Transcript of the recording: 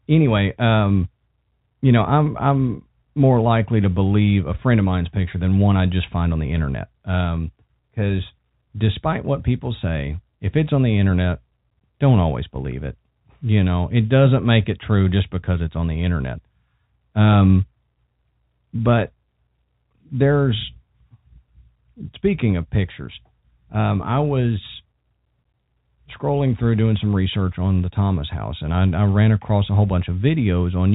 anyway, um, you know, I'm I'm more likely to believe a friend of mine's picture than one I just find on the internet. Because um, despite what people say, if it's on the internet, don't always believe it. You know, it doesn't make it true just because it's on the internet. Um, but there's speaking of pictures, um, I was scrolling through doing some research on the Thomas house, and I, I, ran across a whole bunch of videos on